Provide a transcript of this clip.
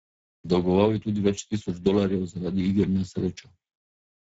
Dolgoval je tudi več tisoč dolarjev zaradi iger na srečo.